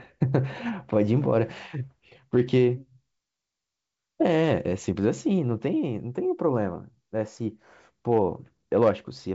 Pode ir embora. Porque é, é simples assim, não tem, não tem um problema. É se, pô, é lógico, se a